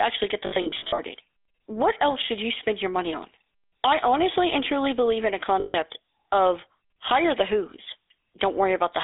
actually get the thing started, what else should you spend your money on? I honestly and truly believe in a concept of hire the who's, don't worry about the